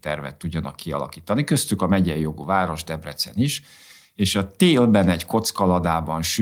tervet tudjanak kialakítani. Köztük a megyei jogú város Debrecen is, és a télben egy kockaladában,